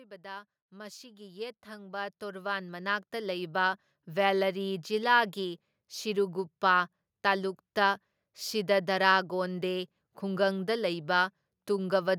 ꯑꯔꯣꯏꯕꯗ ꯃꯁꯤꯒꯤ ꯌꯦꯠ ꯊꯪꯕ ꯇꯣꯔꯕꯥꯟ ꯃꯅꯥꯛꯇ ꯂꯩꯕ ꯕꯦꯜꯂꯔꯤ ꯖꯤꯂꯥꯒꯤ ꯁꯤꯔꯨꯒꯨꯞꯄꯥ ꯇꯥꯂꯨꯛꯇ ꯁꯤꯗꯗꯥꯔꯥꯒꯣꯟꯗꯦ ꯈꯨꯡꯒꯪꯗ ꯂꯩꯕ ꯇꯨꯡꯒꯚꯗ꯭ꯔꯥ